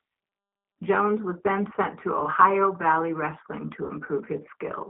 Jones was then sent to Ohio Valley Wrestling to improve his skills.